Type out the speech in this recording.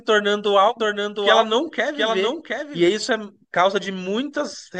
tornando algo que ela não quer viver. E isso é causa de muitas